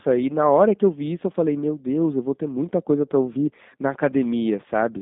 aí na hora que eu vi isso, eu falei, meu Deus, eu vou ter muita coisa pra ouvir na academia, sabe?